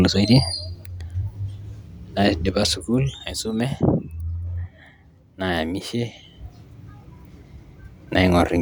ootulusoitie naidipa sukuul aisume, nayamishe naing'orr